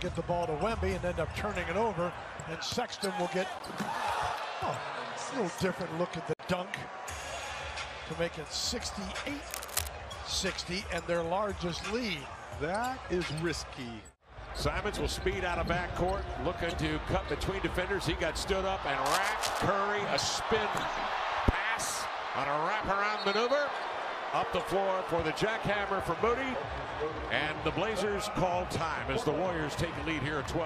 get the ball to Wemby and end up turning it over. And Sexton will get oh, a little different look at the dunk to make it 68 60 and their largest lead. That is risky. Simons will speed out of backcourt, looking to cut between defenders. He got stood up and rack Curry, a spin pass on a wraparound maneuver. Up the floor for the jackhammer for Moody. And the Blazers call time as the Warriors take a lead here at